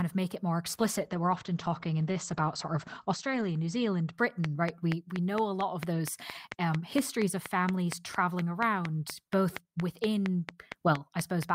of make it more explicit, that we're often talking in this about sort of Australia, New Zealand, Britain, right? We we know a lot of those um, histories of families traveling around, both within. Well, I suppose back